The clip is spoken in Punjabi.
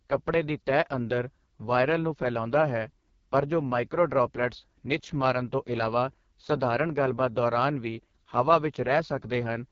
ਕੱਪੜੇ ਦੀ ਤਹਿ ਅੰਦਰ ਵਾਇਰਲ ਨੂੰ ਫੈਲਾਉਂਦਾ ਹੈ ਪਰ ਜੋ ਮਾਈਕਰੋਡ੍ਰੋਪਲੈਟਸ ਨਿੱਛ ਮਾਰਨ ਤੋਂ ਇਲਾਵਾ ਸਧਾਰਣ ਗੱਲਬਾਤ ਦੌਰਾਨ ਵੀ ਹਵਾ ਵਿੱਚ ਰਹਿ ਸਕਦੇ ਹਨ,